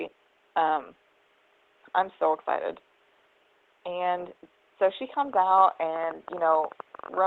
Um, I'm so excited. And so she comes out, and, you know,